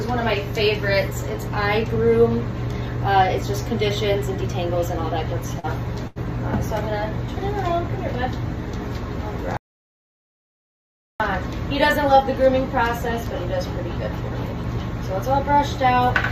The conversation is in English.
is one of my favorites. It's iGroom. Uh, it's just conditions and detangles and all that good stuff. Uh, so I'm going to turn it around. Come here, bud. All on. He doesn't love the grooming process, but he does pretty good for me. So it's all brushed out.